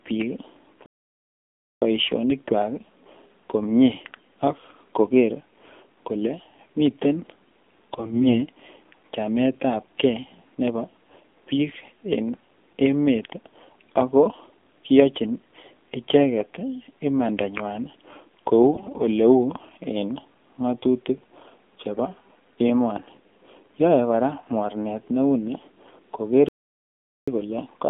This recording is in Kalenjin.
bik boisionikwak komie ak koker kole miten komie chameetapgei nebo bik en emet ako kiyochin icheget imandanywa kou Ole uu en ngatutik chebo emoni yoe kora mornet neu ni koker kole